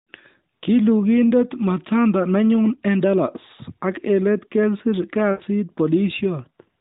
Kilugindet Matanda nenyun en Dallas, ak en let kesir kasit polisiot